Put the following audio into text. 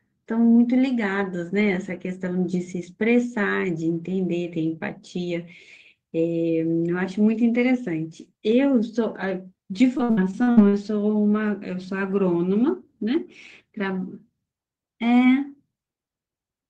tão muito ligados, né? Essa questão de se expressar, de entender, ter empatia. É, eu acho muito interessante. Eu sou, a- de formação, eu sou uma, eu sou agrônoma, né? Tra- É,